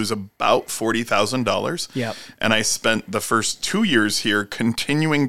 lose about $40,000. Yep. And I spent the first two years here continuing